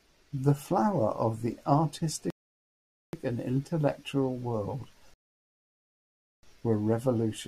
The flower of the artistic and intellectual world were revolutionists.